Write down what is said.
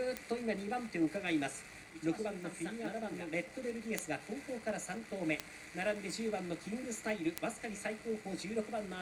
ーッと今2番手を伺います6番のフィギュア7番のレッドベルギエスが後方から3投目並んで10番のキングスタイルわずかに最高峰16番のア